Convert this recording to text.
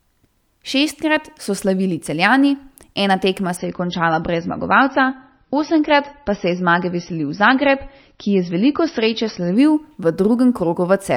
Šestkrat so slavili Celjani, ena tekma se je končala brez zmagovalca, osemkrat pa se je zmage veselil Zagreb, ki je z veliko sreče slavil v drugem krogu v